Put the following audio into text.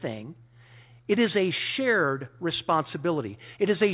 thing. It is a shared responsibility. It is a